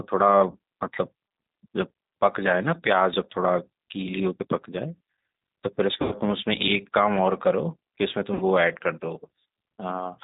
थोड़ा मतलब जब पक जाए ना प्याज जब थोड़ा गीली होके पक जाए तो फिर उसके तुम उसमें एक काम और करो कि उसमें तुम वो ऐड कर दो अ,